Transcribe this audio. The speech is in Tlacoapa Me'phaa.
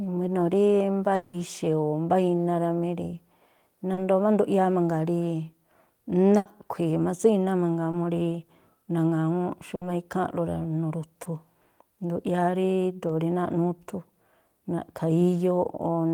Buéno̱, rí mbá ixi̱ o̱ mbá iná rá mí rí nandoo má nduꞌyáá mangaa rí na̱ꞌkhui̱i̱ má tsú iná mangaa mú rí naŋawúúnꞌ, xú má ikháa̱nꞌlú nuru̱thu. Nduꞌyáá ríndo̱o rí náa̱ꞌ nuthu, na̱ꞌkha̱ iyooꞌ o̱